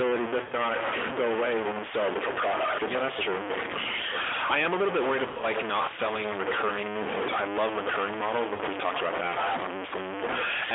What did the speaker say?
ability does not go away when you sell a different product. Yeah, that's opinion. true. I am a little bit worried about like not selling recurring. I love recurring models, like we've talked about that, obviously.